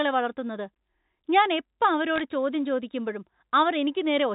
വളർത്തുന്നത്? ഞാൻ എപ്പ അവരോട് ചോദ്യം ചോദിക്കുമ്പഴും അവർ എനിക്ക് നേരെ